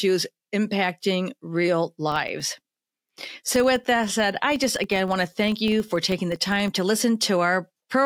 issues impacting real lives. So, with that said, I just again want to thank you for taking the time to listen to our